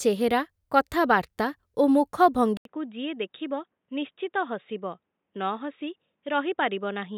ଚେହେରା, କଥାବାର୍ତ୍ତା ଓ ମୁଖଭଙ୍ଗିକୁ ଯିଏ ଦେଖିବ ନିଶ୍ଚିତ ହସିବ, ନ ହସି ରହି ପାରିବ ନାହିଁ ।